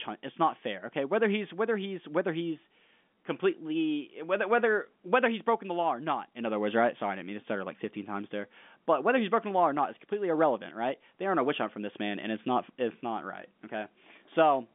hunt it's not fair okay whether he's whether he's whether he's completely whether whether whether he's broken the law or not in other words right sorry i didn't mean to stutter like 15 times there but whether he's broken the law or not is completely irrelevant right they aren't a witch hunt from this man and it's not it's not right okay so